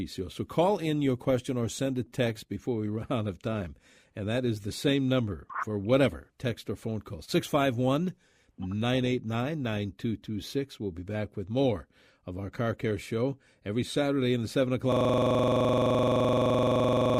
CCO. So call in your question or send a text before we run out of time. And that is the same number for whatever text or phone call 651 989 9226. We'll be back with more of our car care show every Saturday in the 7 o'clock